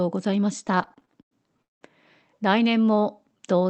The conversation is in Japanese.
うございました来年もどう